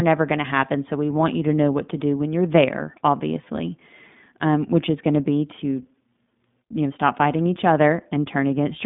never going to happen. So we want you to know what to do when you're there, obviously, um, which is going to be to, you know, stop fighting each other and turn against